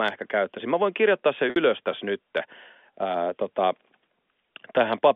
mä ehkä käyttäisin. Mä voin kirjoittaa se ylös tässä nytte. Ää, tota, tähän